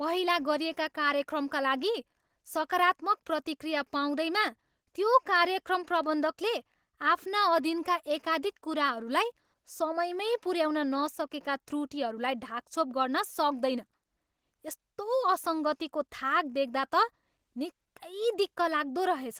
पहिला गरिएका कार्यक्रमका लागि सकारात्मक प्रतिक्रिया पाउँदैमा त्यो कार्यक्रम प्रबन्धकले आफ्ना अधीनका एकाधिक कुराहरूलाई समयमै पुऱ्याउन नसकेका त्रुटीहरूलाई ढाकछोप गर्न सक्दैन। यस्तो असङ्गतिको थाक देख्दा त निकै दिक्क लाग्दो रहेछ।